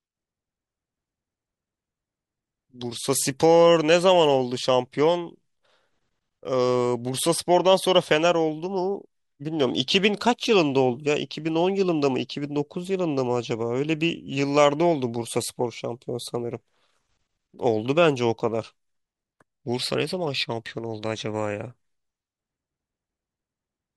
Bursaspor ne zaman oldu şampiyon? Ee, Bursaspor'dan sonra Fener oldu mu? Bilmiyorum. 2000 kaç yılında oldu ya? 2010 yılında mı? 2009 yılında mı acaba? Öyle bir yıllarda oldu Bursaspor şampiyon sanırım. Oldu bence o kadar. Bursa ne zaman şampiyon oldu acaba ya?